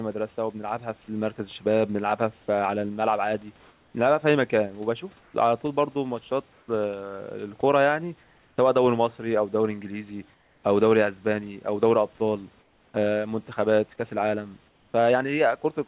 المدرسة وبنلعبها في مركز الشباب بنلعبها في على الملعب عادي بنلعبها في اي مكان وبشوف على طول برضو ماتشات آه، للكرة يعني سواء دوري مصري او دوري انجليزي او دوري اسباني او دوري ابطال آه، منتخبات كاس العالم فيعني هي كرة